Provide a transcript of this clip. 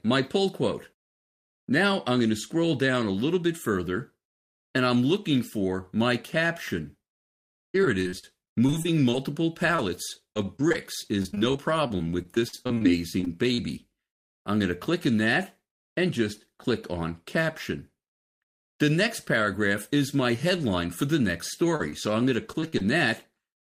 my pull quote. Now I'm going to scroll down a little bit further and I'm looking for my caption. Here it is. Moving multiple pallets of bricks is no problem with this amazing baby. I'm going to click in that and just click on caption. The next paragraph is my headline for the next story. So I'm going to click in that